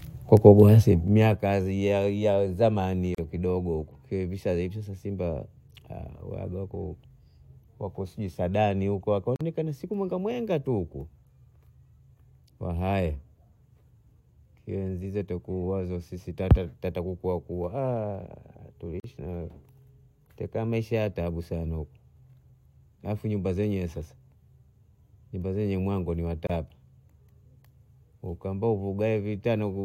Kwa kuwa kuna siku miaka yaz- ya- ya zamani kidogo huko kwa hivi sasa simba hawako huko wako sijui saadani huko wakuonekana siku mwenga mwenga tu huku. Wahaya Enzi zetu ta kuwaza sisi tata ta kukua kua tuliishi taka Maisha ya tabu sana huku, halafu nyumba zenyewe sasa nyumba zenyewe mwango ni watatu ukiambiwa uvigawe vitanda